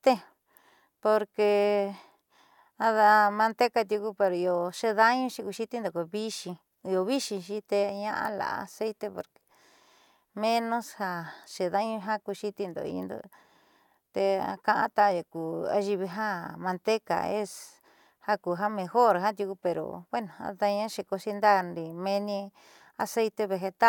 porque manteca tiuku pero io xeeda'añu ku xiitiindo ko viixi io yiixixi tee ña'a la'a aceite porque menos ja xeeda'añu jaku xiitiindo indo iia te ka'an taku ayiivi jiaa manteca es ja ku mejor jiaa tiuku pero bueno ada'aña xecosinar ndi'i menni aceite vegetal